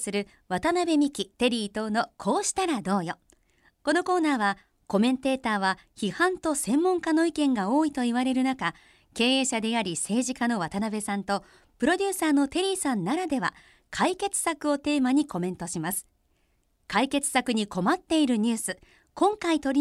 する渡辺美希テリー等のこうしたらどうよこのコーナーはコメンテーターは批判と専門家の意見が多いと言われる中経営者であり政治家の渡辺さんとプロデューサーのテリーさんならでは解決策をテーマにコメントします解決策に困っているニュース今回取